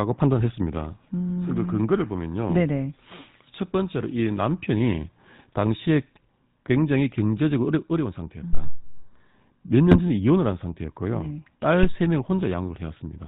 라고 판단했습니다. 음. 그래서 그 근거를 보면요. 네네. 첫 번째로 이 남편이 당시에 굉장히 경제적으로 어려, 운 상태였다. 음. 몇년 전에 이혼을 한 상태였고요. 네. 딸3 명을 혼자 양육을 해왔습니다.